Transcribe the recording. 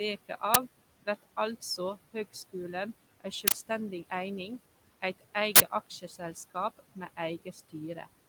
veke av vert altså høgskulen ei sjølvstendig eining, eit eige aksjeselskap med eige styre.